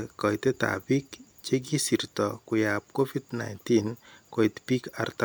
kaitetab biik chekisirtoo koyaab Covid-19 koit biik 40